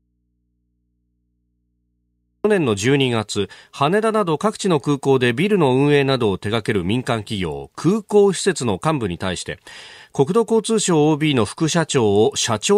年の12月羽田など各地の空港でビルの運営などを手掛ける民間企業空港施設の幹部に対して国土交通省 OB の副社長を社長